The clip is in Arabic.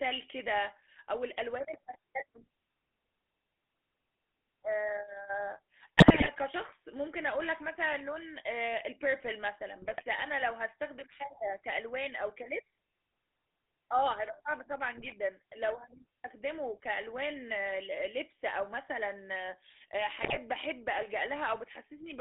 كده او الالوان آه، انا كشخص ممكن اقول لك مثلا لون البيربل مثلا بس انا لو هستخدم حاجه كالوان او كلبس اه هيبقى صعب طبعا جدا لو هستخدمه كالوان آه، ل- لبس او مثلا آه، آه، حاجات بحب الجا لها او بتحسسني